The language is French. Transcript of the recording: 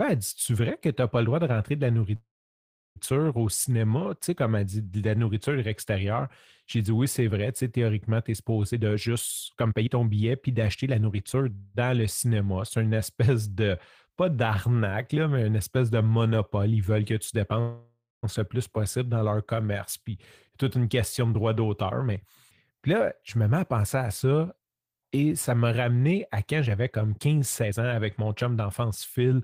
dis-tu vrai que tu n'as pas le droit de rentrer de la nourriture au cinéma? Tu sais, comme elle dit, de la nourriture extérieure. J'ai dit Oui, c'est vrai. Tu sais, théoriquement, tu es supposé de juste comme payer ton billet puis d'acheter la nourriture dans le cinéma. C'est une espèce de pas d'arnaque, mais une espèce de monopole. Ils veulent que tu dépenses le plus possible dans leur commerce. Puis, toute une question de droit d'auteur, mais puis là, je me mets à penser à ça et ça m'a ramené à quand j'avais comme 15-16 ans avec mon chum d'enfance Phil.